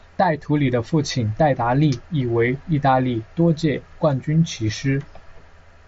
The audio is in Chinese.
戴图理的父亲戴达利亦为意大利多届冠军骑师。